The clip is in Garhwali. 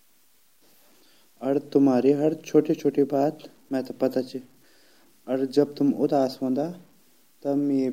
अर तुम्हारी हर छोटी-कजोति बात मेते पता ची अर जब तुम उदास वोन्दा तब मेरु